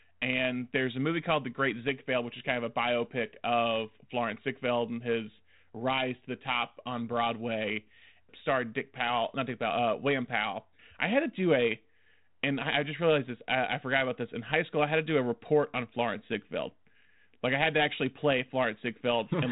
and there's a movie called The Great Ziegfeld, which is kind of a biopic of Florence Ziegfeld and his rise to the top on Broadway. Starred Dick Powell, not Dick Powell, uh, William Powell. I had to do a, and I just realized this. I, I forgot about this in high school. I had to do a report on Florence Ziegfeld. Like I had to actually play Florence Ziegfeld in